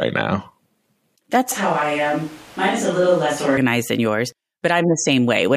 right now. That's how I am. Mine is a little less organized than yours, but I'm the same way.